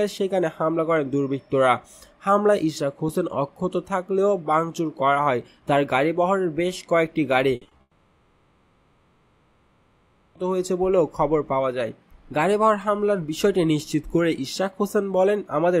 সেখানে হামলা করেন দুর্বৃত্তরা হামলায় ইশরাক হোসেন অক্ষত থাকলেও বাংচুর করা হয় তার গাড়ি বহরের বেশ কয়েকটি গাড়ি হয়েছে বলেও খবর পাওয়া যায় গাড়ি গাড়িবহর হামলার বিষয়টি নিশ্চিত করে ইশাক হোসেন বলেন আমাদের